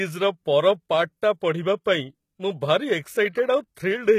ସିରିଜ୍‌ର ପର ପାର୍ଟ୍‌ଟା ପଢ଼ିବା ପାଇଁ ମୁଁ ଭାରି ଏକ୍ସାଇଟେଡ୍ ଆଉ ଥ୍ରୀଲ୍‌ଡ୍‌